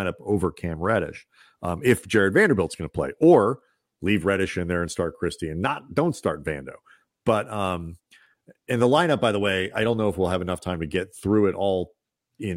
lineup over Cam Reddish um, if Jared Vanderbilt's going to play, or leave Reddish in there and start Christie and not don't start Vando. But um in the lineup, by the way, I don't know if we'll have enough time to get through it all in